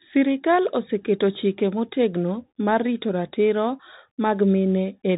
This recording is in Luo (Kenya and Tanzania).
Sirikal oseketo chike motegno mar rito ratiro mag mine e